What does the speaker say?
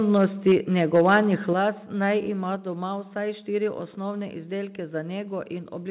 pomembnosti negovanih las, naj ima doma vsaj štiri osnovne izdelke za nego in